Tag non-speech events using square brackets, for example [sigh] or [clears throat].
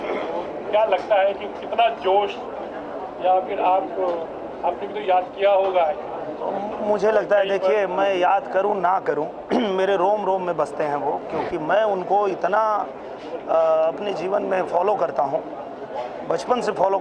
तो क्या लगता है कि कितना जोश या फिर आप आपने भी तो याद किया होगा मुझे लगता है देखिए मैं याद करूं ना करूं [clears throat] मेरे रोम रोम में बसते हैं वो क्योंकि मैं उनको इतना आ, अपने जीवन में फॉलो करता हूं बचपन से फॉलो